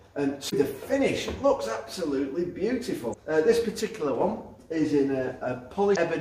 And two, the finish looks absolutely beautiful. Uh, this particular one is in a, a polished ebony